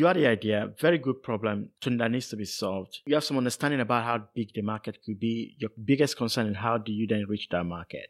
had the idea, very good problem that needs to be solved. You have some understanding about how big the market could be. Your biggest concern is how do you then reach that market,